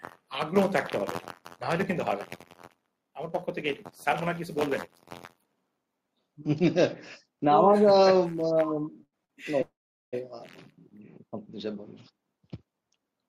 আগ্রহ থাকতে হবে না হলে কিন্তু হবে আমার পক্ষ থেকে স্যার মনে কিছু বলবেন না আমার হ্যাঁ,